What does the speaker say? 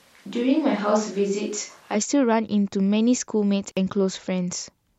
during my house visits I still run into many schoolmates and close friends